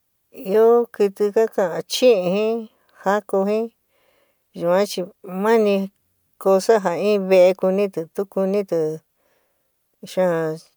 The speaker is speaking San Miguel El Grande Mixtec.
Io kɨtɨ ka ka'án chɨín jin jáko jiín yuan chi mani cosa ja in veé kúnitɨ tu kúnitɨ, xaán